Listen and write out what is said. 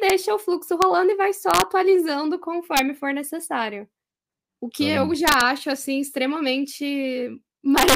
deixa o fluxo rolando e vai só atualizando conforme for necessário. O que é. eu já acho, assim, extremamente